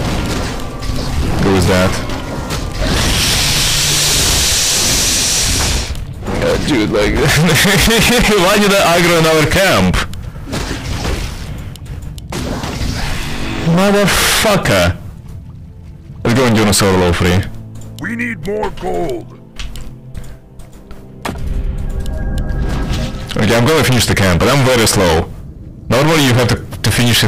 goes that. dude, like, why did I aggro another camp? Motherfucker. Let's go in Dinosaur Low Free. We need more gold. Okay, I'm gonna finish the camp, but I'm very slow. Normally you have to, to finish